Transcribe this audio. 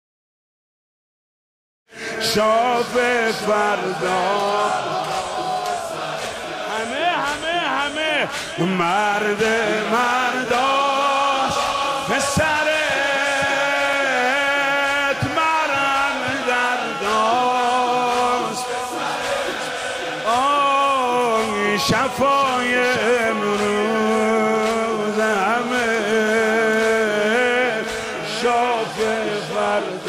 شاف فردا مرد مرداست شفای امروز همه شاف فردا